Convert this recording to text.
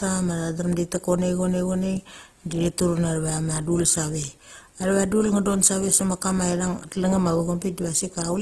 ma tha drem thi tek konei chonei, chonei, chonei da thi turu netha ve ma dul save. Atha va dul nga dan da ve semek kama telengnem a vam a vam bik da sik ka chule